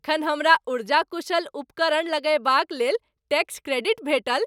जखन हमरा ऊर्जा कुशल उपकरण लगयबाक लेल टैक्स क्रेडिट भेटल